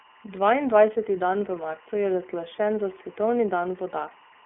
Dvaindvajseti dan v marcu je razglašen za svetovni dan voda.